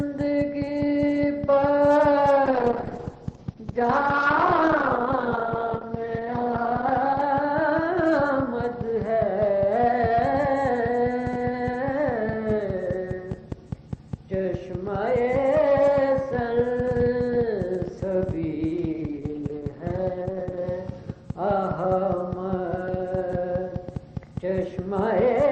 زندگی بخش جا